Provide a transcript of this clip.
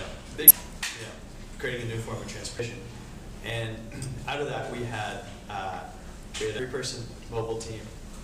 know, big you know, creating a new form of transportation. And out of that, we had uh, we had three-person mobile team,